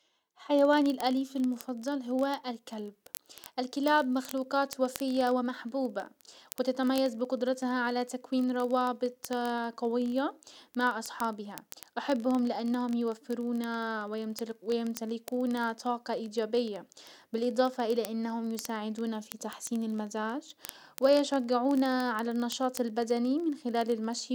حيواني الاليف المفضل هو الكلب. الكلاب مخلوقات وفية ومحبوبة وتتميز بقدرتها على تكوين روابط اه قوية مع اصحابها. احبهم لانهم يوفرون ويمتلكون طاقة ايجابية، بالاضافة الى انهم يساعدون في تحسين المزاج ويشجعون على النشاط البدني من خلال المشي